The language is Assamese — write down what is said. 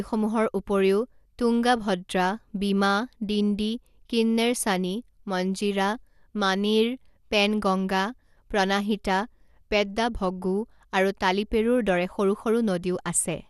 নদীসমূহৰ উপৰিও তুঙ্গা ভদ্ৰা, বিমা, ডিণ্ডী, কিন্নেৰসাণী, মঞ্জীৰা, মানেইৰ, পেনগঙ্গা, প্ৰণাহিতা, পেড্ডাভগু আৰু তালিপেৰুৰ দৰে সৰু সৰু নদীও আছে।